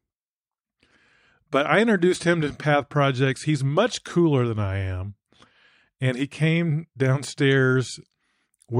But I introduced him to Path Projects. He's much cooler than I am. And he came downstairs